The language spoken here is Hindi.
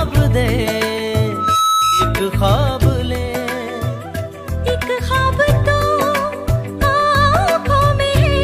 दे एक ख्वाब